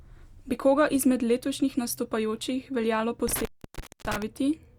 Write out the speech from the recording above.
Bi koga izmed letošnjih nastopajočih veljalo izpostaviti?